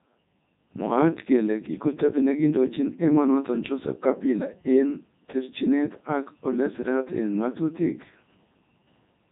Mwaat kele kikotebi nekiindojin emonotok Joseph kabila eng terjinet ak olesirat eng ng'atutik